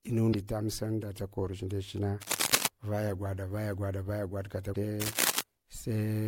inunda tamsan nda da korch ndech na vaya gwaɗa, vaya gwaɗa, vaya gwaɗ ka da sai, sai